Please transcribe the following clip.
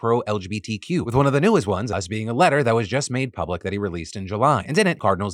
pro LGBTQ, with one of the newest ones, us, being a letter that was just made public that he released in July. And in it, cardinals